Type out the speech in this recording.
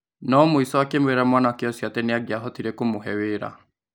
No mũico akĩmwĩra mwanake ũcio atĩ nĩangiahotire kũmũhe wĩra.